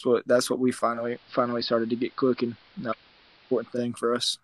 what that's what we finally finally started to get cooking. That important thing for us.